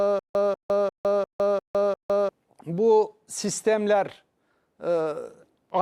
Bu sistemler e,